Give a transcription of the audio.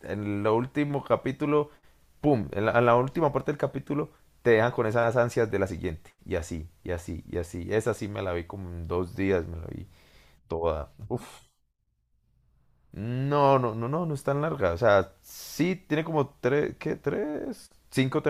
En el último capítulo, pum, en la, en la última parte del capítulo, te dejan con esas ansias de la siguiente. Y así, y así, y así. Esa sí me la vi como en dos días, me la vi toda. Uf. No, no, no, no, no es tan larga. O sea, sí tiene como tres, ¿qué? Tres, cinco